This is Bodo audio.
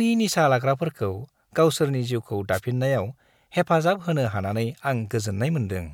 निसा लाग्राफोरखौ गावसोरनि जिउखौ दाफिन्नायाव हेफाजाब होनो हानानै आं‌ गोजोन्नाय मोन्दों।